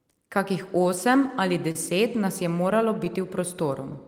Kakih osem ali deset nas je moralo biti v prostoru.